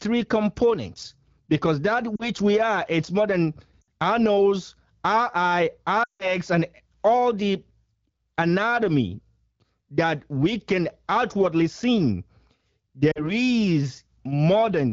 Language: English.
three components because that which we are, it's more than our nose, our eye, our legs, and all the anatomy that we can outwardly see. There is more than